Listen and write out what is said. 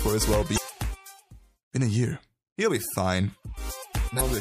for his well-being. In a year. He'll be fine. Now probably